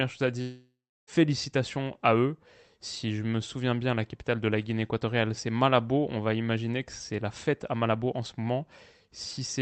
chose à dire, félicitations à eux. Si je me souviens bien, la capitale de la Guinée équatoriale, c'est Malabo. On va imaginer que c'est la fête à Malabo en ce moment. Si c'est